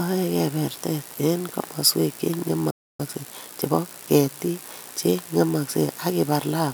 Iistoegei bertet eng' komoswek che ng'emaksei che po keetiik che ng'emaksei, ak ibar larvae